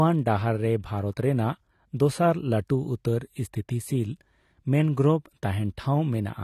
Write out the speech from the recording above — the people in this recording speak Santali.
ᱰᱟᱦᱟᱨ ᱨᱮ ᱵᱷᱟᱨᱚᱛ ᱨᱮᱱᱟᱜ ᱫᱚᱥᱟᱨ ᱞᱟᱹᱴᱩ ᱩᱛᱟᱹᱨ ᱥᱛᱷᱤᱛᱤᱥᱤᱞ ᱢᱮᱱᱜᱨᱳᱵᱷ ᱛᱟᱦᱮᱱ ᱴᱷᱟᱶ ᱢᱮᱱᱟᱜᱼᱟ